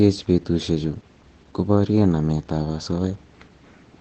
petushek chu ko barie namet ab asoya